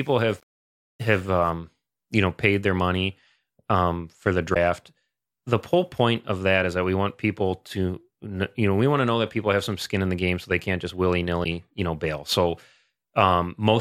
people have have um, you know paid their money um, for the draft. The whole point of that is that we want people to you know we want to know that people have some skin in the game, so they can't just willy nilly you know bail. So um, most